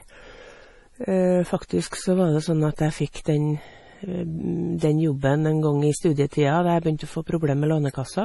Faktisk så var det sånn at jeg fikk den den jobben en gang i studietida da jeg begynte å få problemer med Lånekassa.